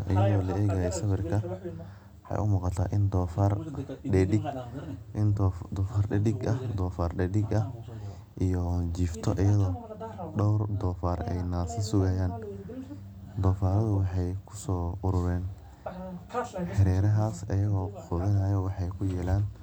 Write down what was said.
laegayo sawirka waxee u muqata in dofar didig ah iyo jifto iyada oo dor dofar nasa sugayan dofaradhu waxee kuso aroren hareradas